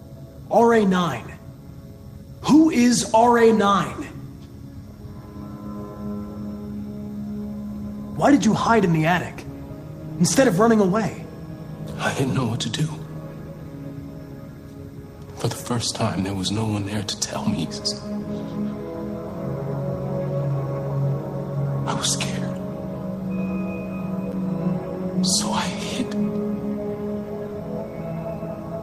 RA9. Who is RA9? Why did you hide in the attic instead of running away? I didn't know what to do. For the first time, there was no one there to tell me. I was scared. So I hid.